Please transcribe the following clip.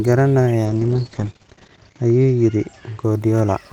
garanayaa nimankan," ayuu yiri Guardiola.